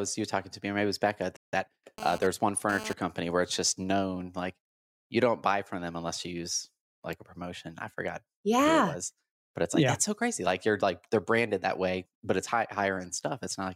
was you talking to me, or maybe it was Becca. That uh, there's one furniture company where it's just known like you don't buy from them unless you use like a promotion. I forgot. Yeah. It was. But it's like yeah. that's so crazy. Like you're like they're branded that way, but it's high, higher end stuff. It's not like